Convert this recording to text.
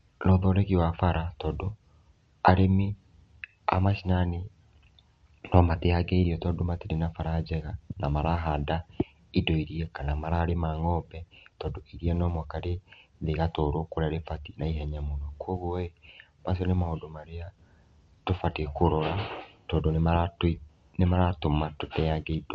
nothondeki wa bara tondũ, arĩmi a mashinani no mateange irio tondũ matirĩ na bara njega na marahanda indo iria kana mararĩma ng’ombe tondũ iria no mũhaka rĩthiĩ rĩgatwaro kũrĩa rĩbatiĩ na ihenya mũno, koguoĩ macio nĩ maũndũ marĩa tũbatiĩ kũrora tondũ nĩmaratũma tũteange indo